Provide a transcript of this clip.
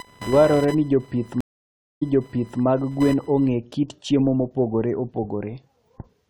Dwarore ni jopith mag gwen ong'e kit chiemo mopogore opogore.